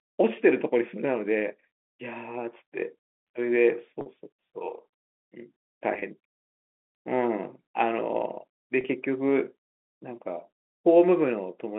落ちてるところにそれなので、いやー、つって、それで、そうそうそう、うん、大変。うん。あの、で、結局、なんか、法務部の友